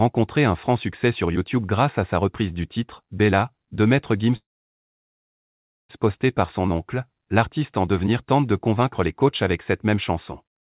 rencontré un franc succès sur YouTube grâce à sa reprise du titre Bella de Maître Gims posté par son oncle, l'artiste en devenir tente de convaincre les coachs avec cette même chanson.